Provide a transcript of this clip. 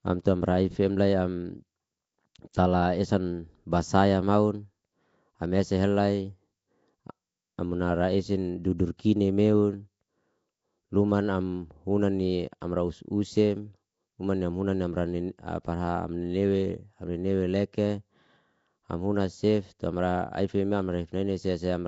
Am tuam raifin femleya, am tala esan basaya maun, am ese hellay, am unara isin dudur kini meun, luman am hunani amra us usem, humana munanan amra aparha am newe am newe leke, am una sef tu amra afe meun, amra nenes seya seya